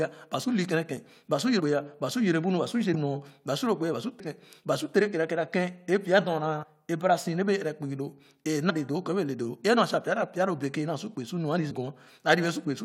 ba su li kenekéb ba su loo kpugi ba su iyere bu nyor ba su loo kpugi tera kerekah ẽ pya doo na bara si e bee ɛrɛ kpugi loo ẽ a naa doo wo kɔ ebee le doowo ẽ a nuaisa pya loo beke ba naa su kpugo su mia ali gor alo bee su kpugi